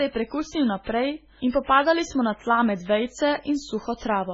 je prekucnil naprej in popadali smo na tla med vejice in suho travo.